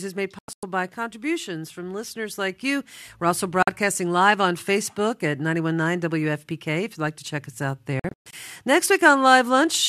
is made possible by contributions from listeners like you. We're also broadcasting live on Facebook at 919 WFPK if you'd like to check us out there. Next week on Live Lunch,